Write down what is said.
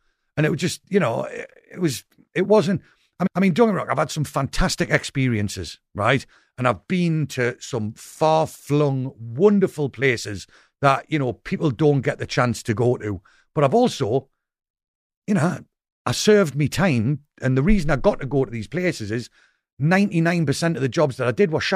And it was just, you know, it, it was, it wasn't, I mean, don't get me wrong, I've had some fantastic experiences, right? And I've been to some far flung, wonderful places that, you know, people don't get the chance to go to. But I've also, you know, I served me time. And the reason I got to go to these places is 99% of the jobs that I did were